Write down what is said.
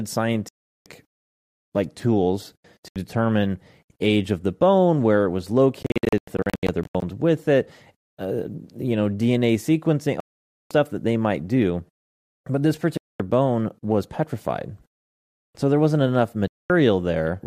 scientific like tools to determine age of the bone, where it was located, if there are any other bones with it, uh, you know, DNA sequencing, stuff that they might do. But this particular bone was petrified. So there wasn't enough material there